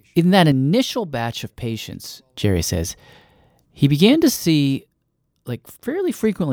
in that initial batch of patients, Jerry says, he began to see, like fairly frequently,